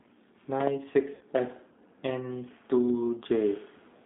nine six F N two J